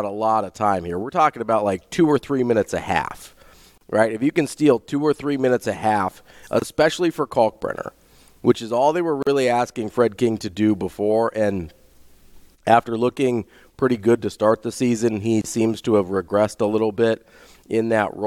a lot of time here. We're talking about like two or three minutes a half, right? If you can steal two or three minutes a half, especially for Kalkbrenner, which is all they were really asking Fred King to do before, and after looking pretty good to start the season, he seems to have regressed a little bit in that